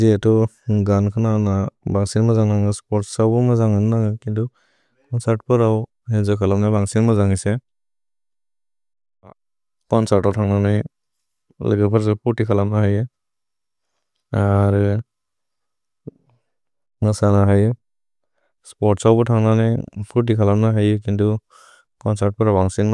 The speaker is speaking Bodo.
जि हेतु गान् खन औ न बन्ग्सेने म जन्ग् नन्ग। स्पोर्त्स् सबु म जन्ग् नन्ग। केन्तो कोन्सर्त् औ एन्जो खल म न बन्ग्सेने म जन्ग् इसे। कोन्सर्त् औ थन्ग् न नैअ। लग फर्ज पुति खल म न हैय। मसन है। स्पोर्त्स् सबु थन्ग् न न पुति खल म न हैय। केन्तो कोन्सर्त् प रओ बन्ग्सेने म